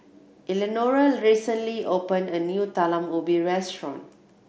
Eleanora recently open a new Talam Ubi restaurant